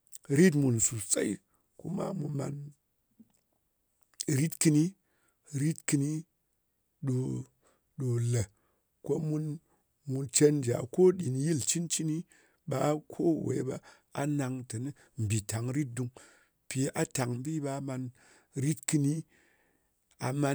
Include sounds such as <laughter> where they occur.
rit mùn sosey, kuma mu man rit kɨni. Rit kɨni ɗo lē ko mu canja. <unintelligible> cɨncɨni, ɓe a nang pò kowe ɓe a nangteni mbìtang rit dung. Mpì a tàng bi ɓa man rit kɨni. Man